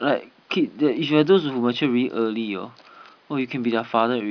like kid that mature very early orh !wah! you can be their father